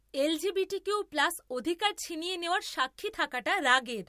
LGBTQ plus অধিকার ছিনিয়ে নেওয়ার সাক্ষী থাকাটা রাগের।